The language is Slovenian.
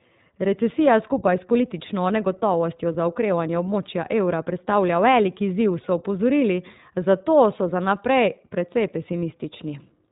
Recesija skupaj s politično negotovostjo za okrevanje območja evra predstavlja velik izziv, so opozorili, zato so za naprej precej pesimistični.